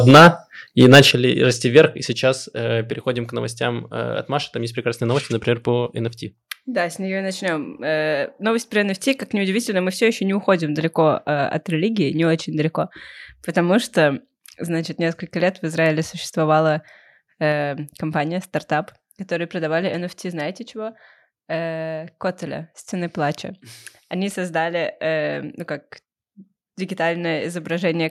дна, и начали расти вверх, и сейчас э, переходим к новостям э, от Маши, там есть прекрасные новости, например, по NFT. Да, с нее и начнем. Э, новость про NFT, как неудивительно, мы все еще не уходим далеко э, от религии, не очень далеко, потому что, значит, несколько лет в Израиле существовала э, компания, стартап, которые продавали NFT, знаете чего? Э, Котеля, Стены Плача. Они создали, э, ну как, дигитальное изображение